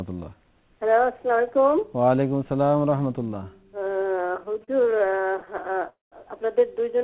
রাহমাতুল্লাহ হ্যালো আসসালামু আলাইকুম ওয়া আলাইকুম আসসালাম রাহমাতুল্লাহ হুজুর আপনাদের দুইজনকে